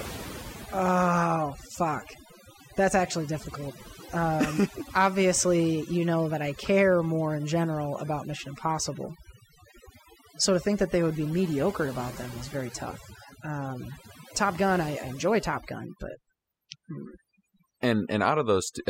Oh fuck, that's actually difficult. Um, obviously, you know that I care more in general about Mission Impossible. So to think that they would be mediocre about them is very tough. Um, Top Gun, I, I, enjoy Top Gun, but hmm. and and out of those, I